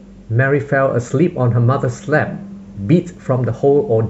Mary fell asleep on her mother's lap beat from the whole